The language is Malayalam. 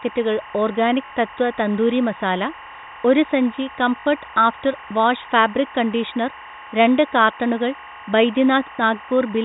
പാക്കറ്റുകൾ ഓർഗാനിക് തത്വ തന്തൂരി മസാല, ഒരു സഞ്ചി കംഫർട്ട് ആഫ്റ്റർ വാഷ്ഫാബ്രിക് കണ്ടീഷണർ രണ്ട് കാർട്ടണുകൾ ബൈദ്യനാഥ് നാഗ്പൂർ